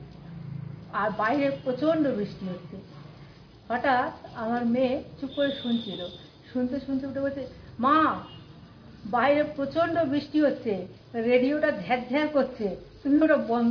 আর বাইরে প্রচণ্ড বৃষ্টি হচ্ছে হঠাৎ আমার মেয়ে চুপ করে শুনছিল শুনতে শুনতে উঠে বলছে মা বাইরে প্রচণ্ড বৃষ্টি হচ্ছে রেডিওটা ঝ্যাঁঝ্যাঁ করছে তুমি ওটা বন্ধ